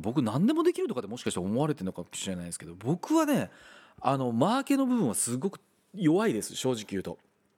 僕何でもできるとかってもしかしたら思われてるのかもしれないですけど僕はねあのマーケの部分はすごく弱いです正直言うと。